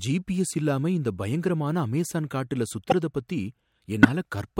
GPS இல்லாம இந்த பயங்கரமான அமேஸான் காட்டுல சுத்துறத பத்தி என்னால கற்பனை